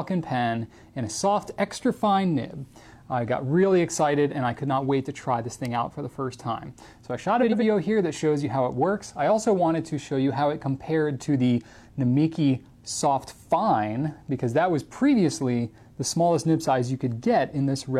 pen in a soft, extra fine nib, I got really excited and I could not wait to try this thing out for the first time. So I shot a video here that shows you how it works. I also wanted to show you how it compared to the Namiki soft fine because that was previously the smallest nib size you could get in this